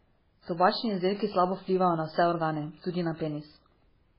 Tobačni izdelki slabo vplivajo na vse organe, tudi na penis.